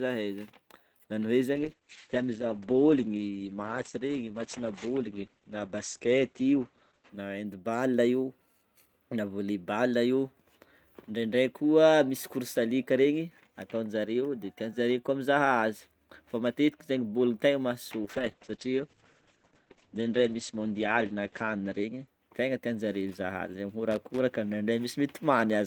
zahay zegny, zany hoe zegny tia mizaha bôligny, match regny, match-na boligny na Basket io na handball io, na volley-ball io, indraindray koa misy course alika regny ataon'jareo de tian'jareo koa mizaha azy fa matetiky zegny boligna no tegna mahasoa fe satria indraindray misy mondiale na CAN regny tegna tian'jareo mizaha azy zegny mihorakoraka indraindray misy mitomany